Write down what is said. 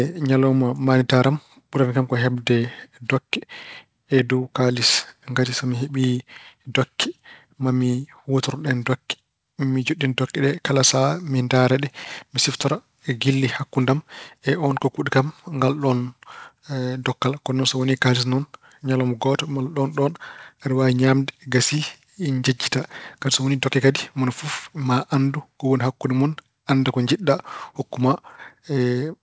ñalawma maanditaare am, ɓurani kam ko heɓde dokke e dow kaalis. Ngati so mi heɓii dokke maa mi huutore ɗeen dokke. Maa mi joɗɗin dokke ɗee kala sahaa mi ndaara ɗe, mi siftora giɗli hakkunde am e oon kokkuɗo kam ngalɗoon dokkal. Kono noon so woni kaalis noon, ñalawma gooto, maa ɗoon ɗoon mbeɗa waawi ñaamde, gasi, njejjitaa. Kadi so woni dokke kadi, moni fof maa anndu ko woni hakkunde mon, annda ko jiɗɗa, hokku ma.